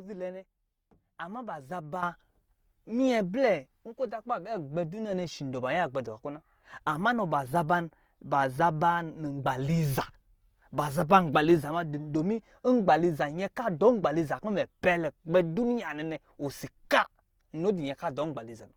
lɛɛnɛ, amma ba zabaa, minyɛ blɛ nkɔ̄ ta kɔ̄ ba gbɛ duniya nɛ shi ba iya gbɛ dɔɔ ga kɔ na, amma ba zaban, ba zabaa ngbaliiza, ba zabaa ngbaliiza ma domin ngbaliiza, nyɛ kaa dɔ ngbaliiza kɔ̄ mɛ pɛ lukpɛ uniya a nɛ nɛ osi ka, inɔ dɔ nyɛ ka dɔ ngbaliiza na.